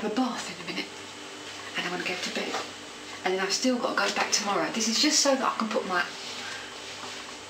have a bath in a minute and I'm going to go to bed. And then I've still got to go back tomorrow. This is just so that I can put my